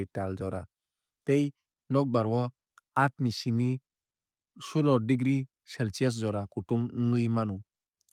tal jora tei nokbar o aat ni simi shulloh degree celcius jora kutung wngui mano.